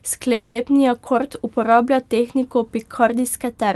Sklepni akord uporablja tehniko pikardijske